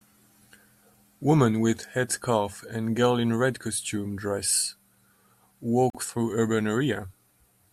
Woman with headscarf and girl in red costume dress walk through urban area